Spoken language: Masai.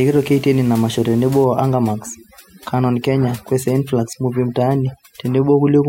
KTN ina masho tenebo o Anga max, Canon Kenya, Kwese Influx, Movie Mtaani tenebo o kulie